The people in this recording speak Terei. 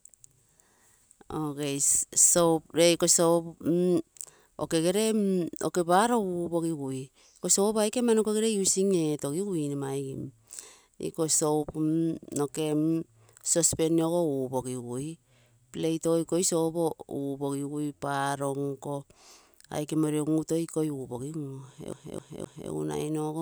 Nere soap okegere paroo upogigui soap aike ama noko gere using eto sigui. iko soap okee sauspan ogo upogigui, plate ogo ikoi soap upogiga ikoo paro nko aike morilo ngugu toi ikoi upogio nagai nno ogo